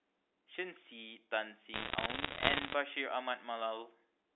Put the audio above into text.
Shen Xi Tan Sin Aun and Bashir Ahmad Mallal